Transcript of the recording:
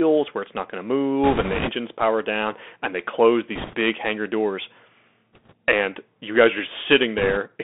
wheels where it's not going to move and the engines power down and they close these big hangar doors and you guys are just sitting there